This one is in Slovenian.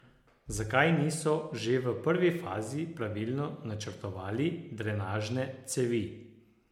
Zakaj niso že v prvi fazi pravilno načrtovali drenažne cevi?